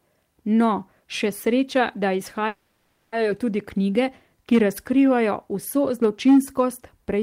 No, še sreča, da izhajajo tudi knjige, ki razkrivajo vso zločinskost